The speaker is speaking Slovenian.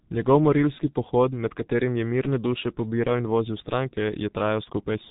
Njegov morilski pohod, med katerim je mirne duše pobiral in vozil stranke, je trajal skupaj